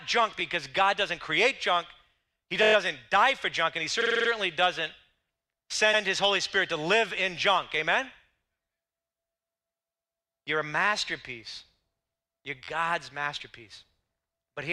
junk because God doesn't create junk, He doesn't die for junk, and He certainly doesn't send His Holy Spirit to live in junk. Amen? You're a masterpiece. You're God's masterpiece. But